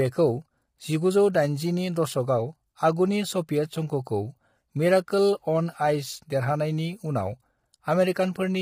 बेखौ 1980 नि दशकआव आगुनि सभियेट संघखौ "मिरेकल अन आइस" देरहानायनि उनाव आमेरिकानफोरनि